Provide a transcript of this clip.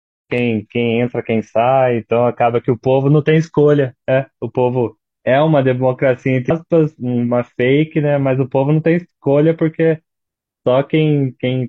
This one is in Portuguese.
quem, quem entra, quem sai, então acaba que o povo não tem escolha. É, o povo é uma democracia, entre aspas, uma fake, né? Mas o povo não tem escolha porque só quem, quem